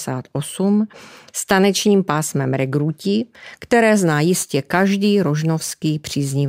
s tanečním pásmem Regrutí, které zná jistě každý rožnovský příznivec